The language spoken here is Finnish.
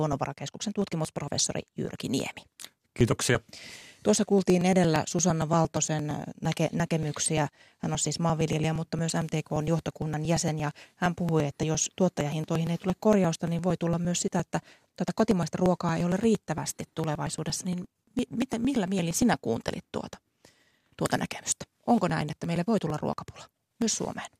Luonnonvarakeskuksen tutkimusprofessori Jyrki Niemi. Kiitoksia. Tuossa kuultiin edellä Susanna Valtosen äh, näke- näkemyksiä. Hän on siis maanviljelijä, mutta myös MTK on johtokunnan jäsen ja hän puhui, että jos tuottajahintoihin ei tule korjausta, niin voi tulla myös sitä, että tätä kotimaista ruokaa ei ole riittävästi tulevaisuudessa. Niin mi- miten, millä mielin sinä kuuntelit tuota, tuota näkemystä? Onko näin, että meille voi tulla ruokapula myös Suomeen?